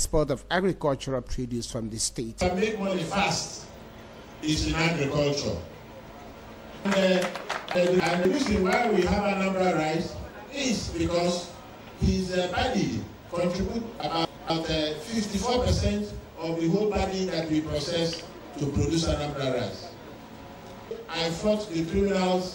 export of agricultural produce from the state. To make money fast is in agriculture. And, uh, and uh, the reason why we have Anambra rice is because his uh, paddy contribute about 54% uh, of the whole body that we process to produce Anambra rice. I fought the criminals